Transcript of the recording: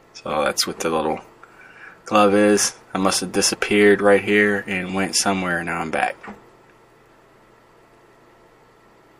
So that's what the little glove is. I must have disappeared right here and went somewhere and now I'm back.